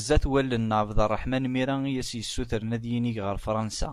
sdat wallen n ƐAbdeṛṛeḥman Mira i as-yessutren ad yinig ɣer Fṛansa.